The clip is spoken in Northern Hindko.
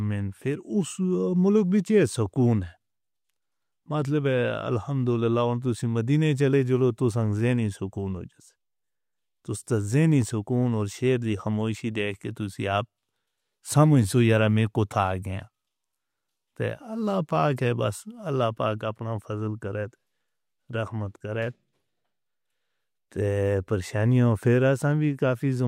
مین پھر اُسے سکون مدینے چلے۔ جو تُو سمجھے نہیں سکون تو اُس دِن ہی سکون اور شیر بھی ہم وہی دیکھ کے تُلسی آپ سمجھو یارا میں کوٹا آ گیا۔ اللہ پاک اپنوں کا دِل کرے تو مت کرو۔ پھر بھی کافی